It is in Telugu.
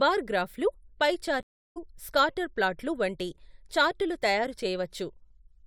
బార్ గ్రాఫ్లు, పై చార్టులు, స్కాటర్ ప్లాట్లు వంటి చార్టులు తయారు చేయవచ్చు.